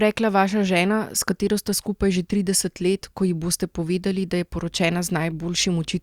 rekla vaša žena, s katero sta skupaj že trideset let, ko ji boste povedali, da je poročena z najboljšim